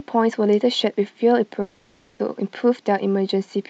points were later shared with rail operators to improve their emergency